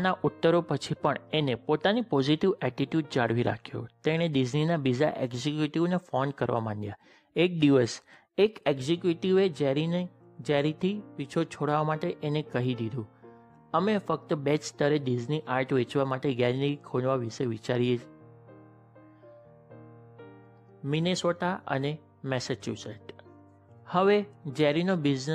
ઉત્તરો પછી પણ એને પોતાની પોઝિટિવ એટીટ્યૂડ જાળવી રાખ્યો તેણે ડિઝનીના બીજા એક્ઝિક્યુટિવને ફોન કરવા માંડ્યા એક દિવસ એક એક્ઝિક્યુટિવે જેરીને જેરીથી પીછો છોડાવવા માટે એને કહી દીધું અમે ફક્ત બે જ સ્તરે ડિઝની આર્ટ વેચવા માટે ગેલેરી ખોલવા વિશે વિચારીએ મિનેસોટા અને મેસેચ્યુસેટ હવે જેરીનો બિઝનેસ